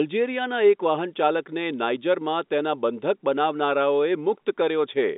અલ્જેરિયાના એક વાહનચાલકને નાઇજરમાં તેના બંધક બનાવનારાઓએ મુક્ત કર્યો છે.